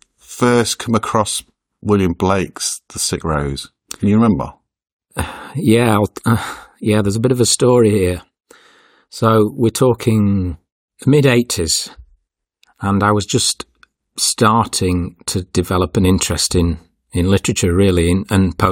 first come across William Blake's The Sick Rose? Can you remember? Yeah, uh, yeah. There's a bit of a story here. So we're talking mid '80s, and I was just starting to develop an interest in in literature, really, in, and